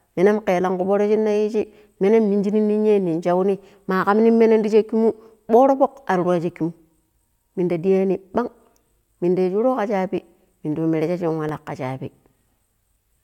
menan ka elanku foro shinna yishi menam minji nin ninye min shau ni ma kam ni menan ti sheki mu ɓoro fuk ar rua sheki mu mida diani bang minda yu shuro ka shabi minda yu merje shin walla ka shabi